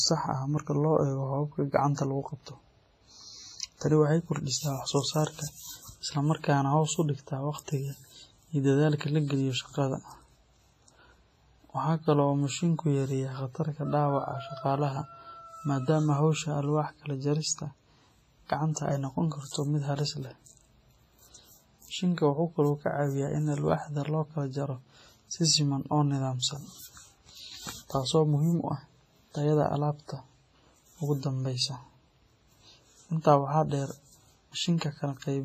sax ah marka loo eego hababka gacanta lagu qabto. Tani waxay kordhisaa wax soo saarka isla markaana hoos u dhigtaa waqtiga iyo dadaalka la geliyo shaqada. Waxa kale oo uu mishiinku yareeyaa khatarta dhaawaca shaqaalaha maadaama hawsha alwaax kala jarista gacanta ay noqon karto mid halis leh. Mishiinka wuxuu kaloo ka caawiyaa in alwaaxda loo kala jaro si siman oo nidaamsan, taasoo muhiim u ah tayada alaabta ugu dambeysa. Intaa waxaa dheer, mishiinka kala